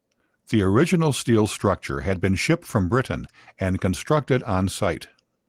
The original steel structure had been shipped from Britain and constructed on site.